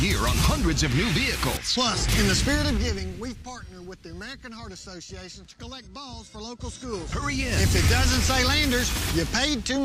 year on hundreds of new vehicles. Plus, in the spirit of giving, we've partnered with the American Heart Association to collect balls for local schools. Hurry in. If it doesn't say Landers, you paid too